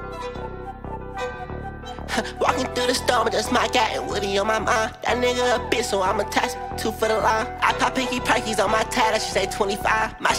Walking through the storm, just my guy and Woody on my mind. That nigga a bitch, so I'm attached. Two for the line. I pop pinky parkies on my tie, I should say 25. My